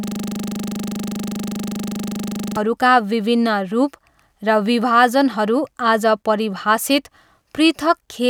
खेलहरूका विभिन्न रूप र विभाजनहरू आज परिभाषित पृथक्